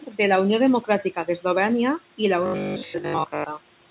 de la Unió Democràtica d'Eslovènia i la Unió Social-Demòcrata.